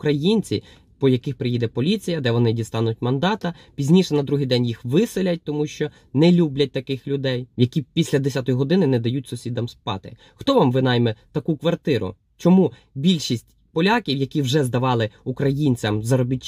українці, по яких приїде поліція, де вони дістануть мандата, пізніше на другий день їх виселять, тому що не люблять таких людей, які після 10 години не дають сусідам спати. Хто вам винайме таку квартиру? Чому більшість поляків, які вже здавали українцям, заробітчанам